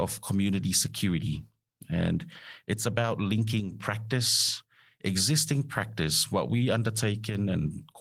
of community security. And it's about linking practice, existing practice, what we undertaken and